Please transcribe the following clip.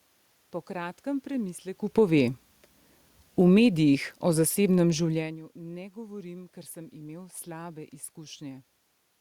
Po kratkem premisleku pove: "V medijih o zasebnem življenju ne govorim, ker sem imel slabe izkušnje.